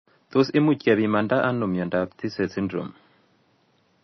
Tos imuchi kepimanda ano miondop Tietze syndrome